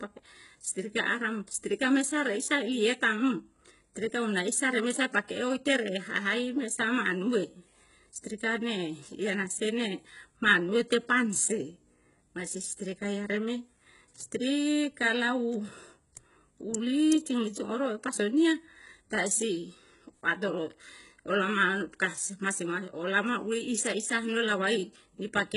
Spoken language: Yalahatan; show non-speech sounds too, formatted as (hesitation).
pake strika arang, stirika me sa reisa iliyetam (hesitation) strika unaisa remesa pake oi tereya hahai me sama anuwe. Strika ni siyana se nemanue te panse, mae si strika yare me stika lau ulicing licing oroe, pasoniya taesi padol, olama kas masi masi olama uwei isa isa hunuwe lawa'i, ni pake